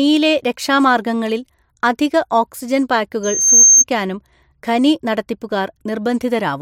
ഖനിയിലെ രക്ഷാമാര്‍ഗ്ഗങ്ങളില്‍ അധിക ഓക്‌സിജൻ പായ്ക്കുകൾ സൂക്ഷിക്കാനും ഖനിനടത്തിപ്പുകാര്‍ നിര്‍ബന്ധിതരാവും.